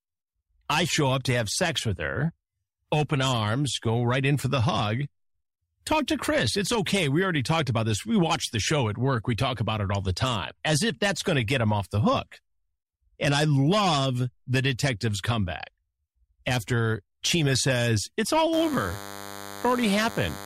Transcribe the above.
I show up to have sex with her, open arms, go right in for the hug. Talk to Chris. It's okay. We already talked about this. We watch the show at work. We talk about it all the time as if that's going to get him off the hook. And I love the detective's comeback after Cheema says, it's all over. It already happened.